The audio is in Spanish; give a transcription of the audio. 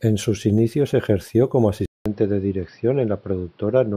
En sus inicios ejerció como asistente de dirección en la productora